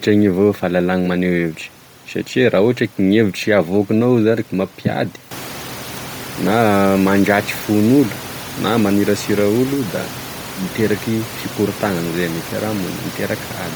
fetrany avao gne fahalalany maneho hevitry satria ra ohatry gne hevitry avokanao zany ka mapiady na mandratry fon'olo na manirasira olo da miteraky fikorontanane zay ame fiaramoniny miteraky ady.